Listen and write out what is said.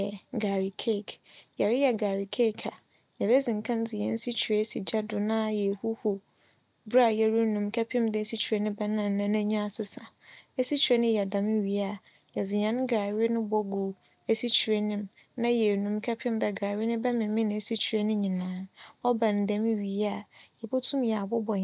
yɛ gare keeke. Yɛreyɛ gare keeke a yebedzi nkan dze esikyire esi gya do na yehuhuw ber a yerunu mu kepem dɛ esikyire no bɛnan na n'enyi asesa. Esikyire no yɛ dɛm wie a yɛdze hɛn gare no bogu esikyire no mu na yenu mu kɛpem dɛ gare no bɛmemen esikyire no nyinaa. ͻba no dɛm wie a yebotum na yɛabobͻ